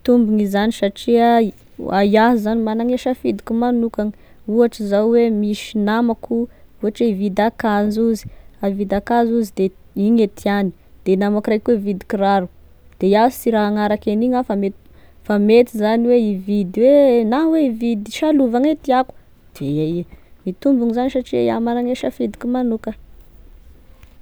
Mitombiny izany satria a- iaho zany magnane e safidiko magnokany, ohatry zao hoe misy namako ohatry hoe hividy akanzo izy de igny e tiàgny de namako ray koa mividy kiraro, de iaho sy raha hagnaraky an'igny ah fa met- fa mety zany hoe hoidy hoe na hoe hividy salova gne tiàko, de mitombiny izany satria iaho magnany e safidiko magnoka.